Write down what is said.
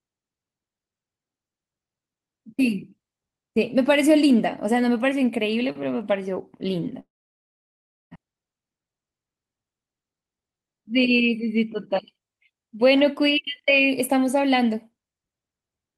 Sí, Sí, me pareció linda. O sea, no me pareció increíble, pero me pareció linda. Sí, sí, sí, total. Bueno, cuídate, estamos hablando.